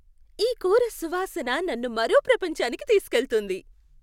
ఈ కూర సువాసన నన్ను మరో ప్రపంచానికి తీసుకువెళ్తుంది.